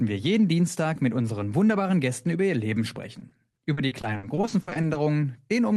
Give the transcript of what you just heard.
wir jeden Dienstag mit unseren wunderbaren Gästen über ihr Leben sprechen. Über die kleinen und großen Veränderungen, den Umgang